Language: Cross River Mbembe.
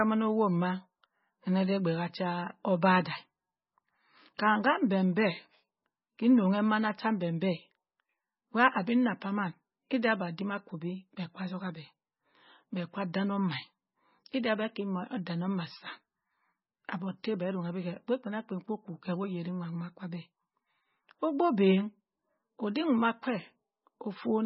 Cha-man owo annan da obye cha obada kam nkm empenper kinong emanne cha empenper wa adin anna paman id abim a ku bi be kwa atzuka bẹ be kwa adanni omma, ida be ki odanni omma asa odo otte be aronng bẹ obgh kpanankpa kwu oku kẹ wo orari nwa nwa kwa bẹ obgh oben odin wa kwa ofona